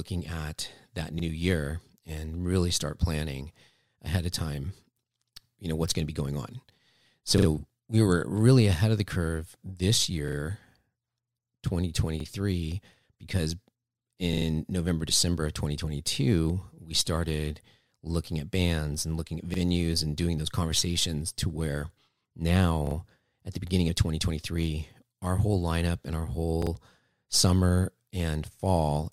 looking at that new year and really start planning ahead of time, you know, what's going to be going on. So we were really ahead of the curve this year, 2023, because in November, December of 2022, we started looking at bands and looking at venues and doing those conversations to where now at the beginning of 2023, our whole lineup and our whole summer and fall